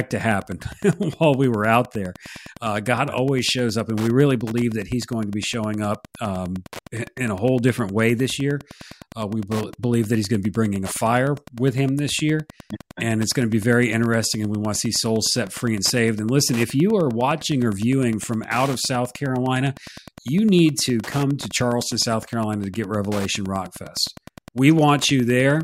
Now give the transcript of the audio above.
to happen while we were out there. Uh, God always shows up, and we really believe that He's going to be showing up um, in a whole different way this year. Uh, we believe that He's going to be bringing a fire with Him this year and it's going to be very interesting. And we want to see souls set free and saved. And listen, if you are watching or viewing from out of South Carolina, you need to come to Charleston, South Carolina to get Revelation Rock Fest. We want you there